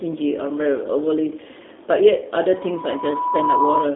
stingy I'm very overly but yet other things I just spend like water